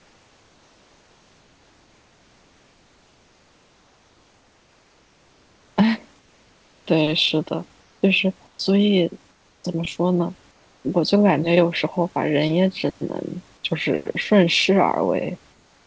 哎，对，是的，就是所以怎么说呢？我就感觉有时候吧，人也只能就是顺势而为。